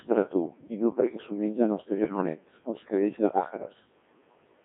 per a tu, i no perquè s'ho mengen els teus germanets, els cadells de Pajares.